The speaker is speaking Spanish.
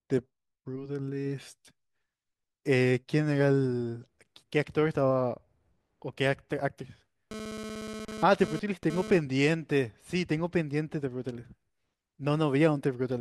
The Brutalist. Eh, ¿quién era el... ¿Qué actor estaba... o qué act- actriz? Ah, Te Brutales, tengo pendiente. Sí, tengo pendiente Te Brutales. No, no vi aún Te Brutales.